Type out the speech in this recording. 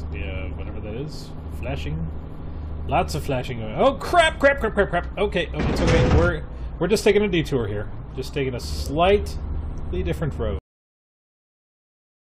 We have whatever that is. Flashing. Lots of flashing Oh crap, crap, crap, crap, crap. Okay, okay, it's okay. We're we're just taking a detour here. Just taking a slightly different road.